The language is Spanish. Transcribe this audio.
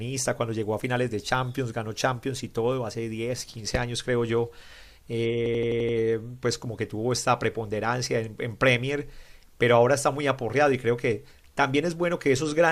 cuando llegó a finales de Champions, ganó Champions y todo, hace 10, 15 años creo yo, eh, pues como que tuvo esta preponderancia en, en Premier, pero ahora está muy aporreado y creo que también es bueno que esos